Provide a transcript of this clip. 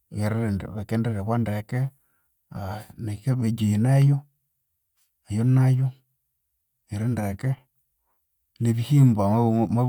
ryerindi bikendilibwa ndeke nekabbage yineyu eyu nayu yirindeke nebihimba wamabya